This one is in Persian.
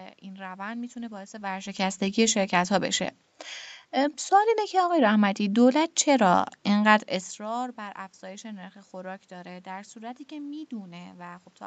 این روند میتونه باعث ورشکستگی شرکت ها بشه سوال اینه که آقای رحمتی دولت چرا اینقدر اصرار بر افزایش نرخ خوراک داره در صورتی که میدونه و خب تا